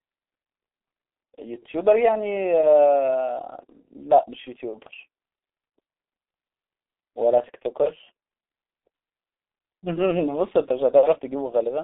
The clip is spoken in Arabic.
يوتيوبر يعني آه، لا مش يوتيوبر ولا تيك توكر بص انت مش هتعرف تجيبه غالبا